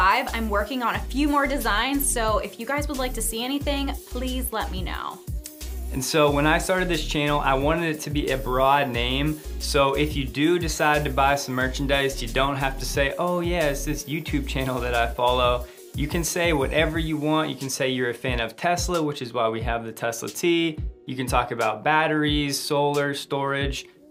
live. I'm working on a few more designs, so if you guys would like to see anything, please let me know. And so when I started this channel, I wanted it to be a broad name. So if you do decide to buy some merchandise, you don't have to say, oh yeah, it's this YouTube channel that I follow. You can say whatever you want. You can say you're a fan of Tesla, which is why we have the Tesla T. You can talk about batteries, solar, storage,